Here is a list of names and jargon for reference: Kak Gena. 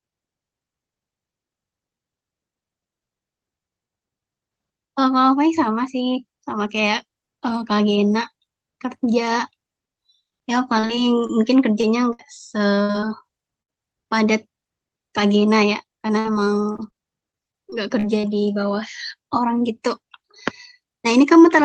Kalau kalau paling sama sih, sama kayak eh, Kak Gena kerja. Ya paling mungkin kerjanya nggak sepadat Kak Gena ya, karena emang nggak kerja di bawah orang gitu. Nah ini kamu bentar